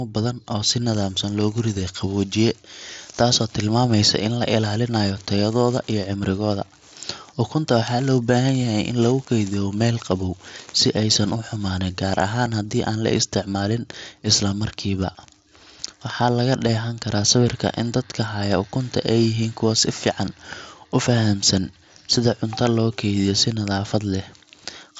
badan oo si nidaamsan loogu riday qaboojiye, taasoo tilmaamaysa in la ilaalinayo tayadooda iyo cimrigooda. Ukunta waxaa loo baahan yahay in lagu kaydiyo meel qabow si aysan u xumaanin, gaar ahaan haddii aan la isticmaalin isla markiiba. Waxaa laga dheehan karaa sawirka in dadka haya ukunta ay yihiin kuwo si fiican u fahamsan sida cuntada loo kaydiyo si nadaafad leh.